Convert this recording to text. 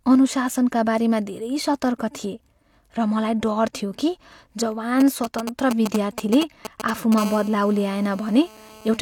अनुशासनका बारेमा धेरै सतर्क थिए, र मलाई डर थियो कि जवान स्वतन्त्र विद्यार्थीले आफूमा बदलाउ ल्याएन भने एउटा